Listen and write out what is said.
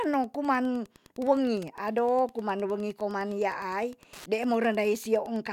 kumano kuman wo ngi ado kuman wengi koman yaai de moran dai sio ung